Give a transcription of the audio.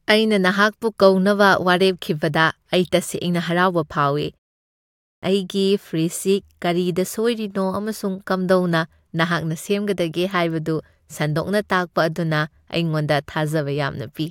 ꯑꯩꯅ ꯅꯍꯥꯛꯄꯨ ꯀꯧꯅꯕ ꯋꯥꯔꯦꯞꯈꯤꯕꯗ ꯑꯩ ꯇꯁꯦꯡꯅ ꯍꯔꯥꯎꯕ ꯐꯥꯎꯏ, ꯑꯩꯒꯤ ꯐ꯭ꯔꯤꯖꯁꯤ ꯀꯔꯤꯗ ꯁꯣꯢꯔꯤꯅꯣ ꯑꯃꯁꯨꯡ ꯀꯝꯗꯧꯅ ꯅꯍꯥꯛꯅ ꯁꯦꯝꯒꯗꯒꯦ ꯍꯥꯢꯕꯗꯨ ꯁꯟꯗꯣꯛꯅ ꯇꯥꯛꯄ ꯑꯗꯨꯅ ꯑꯩꯉꯣꯟꯗ ꯊꯥꯖꯕ ꯌꯥꯝꯅ ꯄꯤ꯫